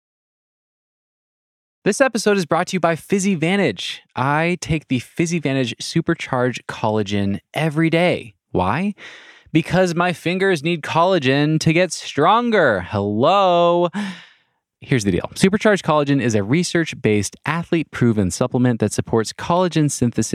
This episode is brought to you by PhysiVantage. I take the PhysiVantage Supercharged Collagen every day. Why? Because my fingers need collagen to get stronger. Hello. Here's the deal Supercharged Collagen is a research based, athlete proven supplement that supports collagen synthesis